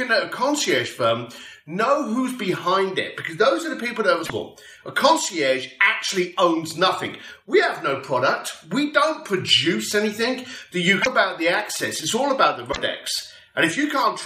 at a concierge firm, know who's behind it because those are the people that are responsible. A concierge actually owns nothing. We have no product. We don't produce anything that you about the access. It's all about the Rolodex. And if you can't